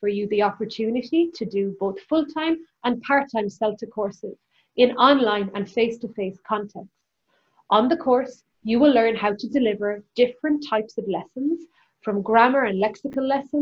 you the opportunity to do both full-time and part-time CELTA courses in online and face-to-face -face content. On the course, you will learn how to deliver different types of lessons, from grammar and lexical lessons